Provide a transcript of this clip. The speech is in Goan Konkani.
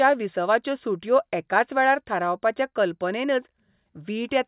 विसवाच्यो सुटयो एकाच वेळार थारावपाचे कल्पनेनच वीट येता